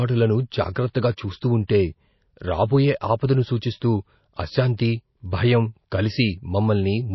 రికార్డులను జాగ్రత్తగా చూస్తూ ఉంటే, రాబోయే ఆపదను సూచిస్తూ అశాంతి, భయం కలిసి మమ్మల్ని